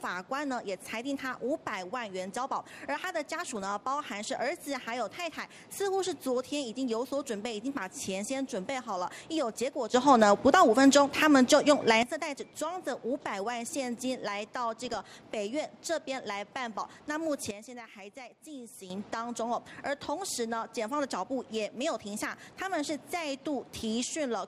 法官呢也裁定他五百万元交保，而他的家属呢，包含是儿子还有太太，似乎是昨天已经有所准备，已经把钱先准备好了，一有结果之后呢，不到五分钟，他们就用蓝色袋子装。五百万现金来到这个北院这边来办保，那目前现在还在进行当中哦。而同时呢，检方的脚步也没有停下，他们是再度提讯了